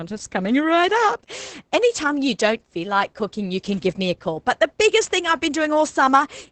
Yontif's coming right up. Anytime you don't feel like cooking, you can give me a call. But the biggest thing I've been doing all summer